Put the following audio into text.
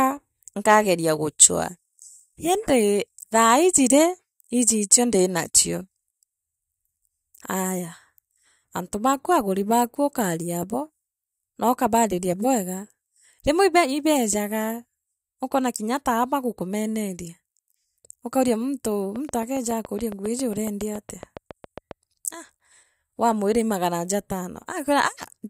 nkagena guchwaiindi thaa iji rii iiji ichio ndinachio aaya, antu baaku aaguri baaku ukaariabo nookabariria bwiga rimwe ibe ibeejaga ukoona taa kinya iiji uriendiatia aa waamwire ii magara jatano aakwiraa aa